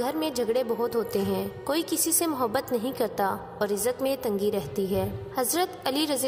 घर में झगड़े बहुत होते हैं कोई किसी से मोहब्बत नहीं करता और इज़्ज़त में तंगी रहती है हज़रत अली रज़ी